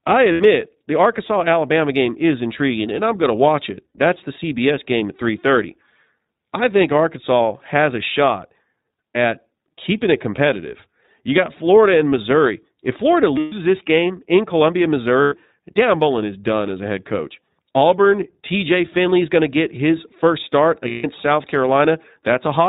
I admit the Arkansas Alabama game is intriguing and I'm going to watch it. That's the CBS game at 3:30. I think Arkansas has a shot at keeping it competitive. You got Florida and Missouri. If Florida loses this game in Columbia, Missouri, Dan Mullen is done as a head coach. Auburn, TJ Finley is going to get his first start against South Carolina. That's a